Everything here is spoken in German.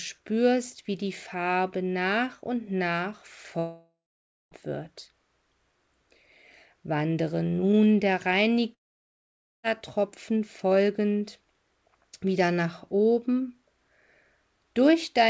spürst, wie die Farbe nach und nach fortgeschwemmt wird. Wandere nun der Reinigung Wassertropfen folgend wieder nach oben durch